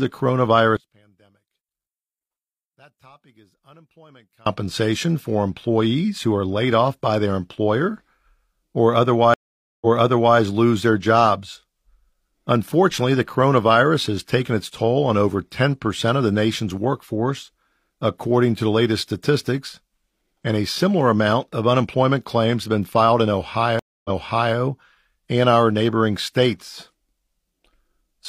the coronavirus pandemic. That topic is unemployment compensation for employees who are laid off by their employer or otherwise lose their jobs. Unfortunately, the coronavirus has taken its toll on over 10% of the nation's workforce, according to the latest statistics and a similar amount of unemployment claims have been filed in Ohio and our neighboring states. So,